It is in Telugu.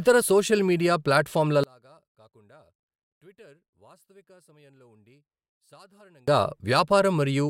ఇతర సోషల్ మీడియా ప్లాట్ఫాంల లాగా కాకుండా, ట్విట్టర్ వాస్తవిక సమయంలో ఉండి సాధారణంగా వ్యాపారం మరియు